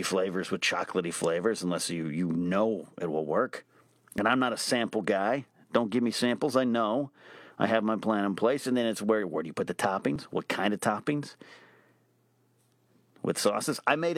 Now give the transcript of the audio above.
flavors with chocolatey flavors unless you, you know it will work. And I'm not a sample guy. Don't give me samples. I know. I have my plan in place, and then it's where where do you put the toppings? What kind of toppings? With sauces, I made